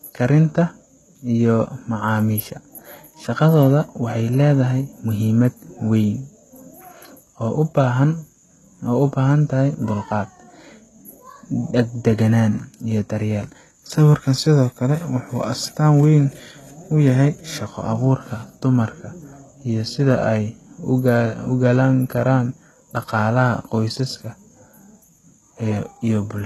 karinta iyo macaamiisha. Shaqadooda waxay leedahay muhiimad weyn, waxayna u baahan tahay dulqaad, daganaan, iyo daryeel. Sawirkan sidoo kale wuxuu astaan u yahay shaqo abuurka dumarka iyo sida ay ugaalin karaan dhaqaalaha qoyska iyo